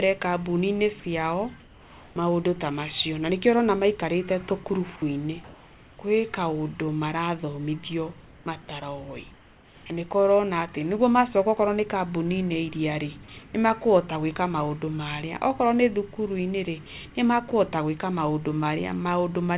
kambuni-inĩ cia, maũndũ tamacio. Na nĩkio ũrona maikarĩte tũkũrubu-inĩ, kwĩmaũndũ marabundithio mataroĩ. Na nĩkio ũrona atĩ, onaakorwo nĩgũcoka kambuni-inĩ iria rĩ, nĩmekũhota gũĩka maũndũ maarĩa. Okorwo nĩ thimũ-inĩ rĩ, nĩmakũhota gũĩka maũndũ